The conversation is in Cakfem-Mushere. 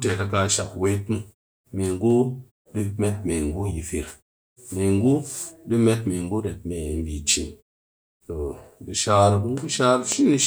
a kume wet muw me ngu met me ngu yi fir me ngu met me ngu rep me bi chin to be shar mun ku shar shini-shini